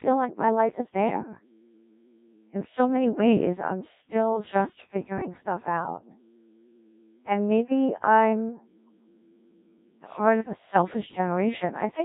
feel like my life is there. In so many ways, I'm still just figuring stuff out. And maybe I'm part of a selfish generation. I think